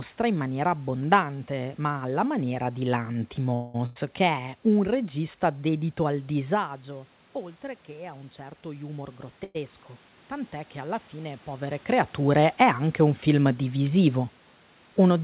mostra in maniera abbondante, ma alla maniera di Lantimos, che è un regista dedito al disagio, oltre che a un certo humor grottesco. Tant'è che alla fine Povere Creature è anche un film divisivo. Un